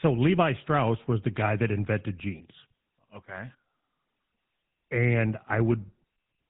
So, Levi Strauss was the guy that invented jeans. Okay. And I would